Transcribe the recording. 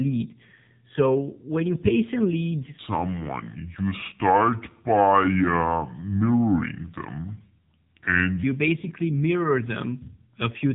lead so when you pace and lead someone you start by uh, mirroring them and you basically mirror them a few